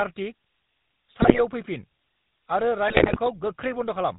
कार्तिक! सारिआव फैफिन आरो रायलायनायखौ गोख्रै बन्द खालाम।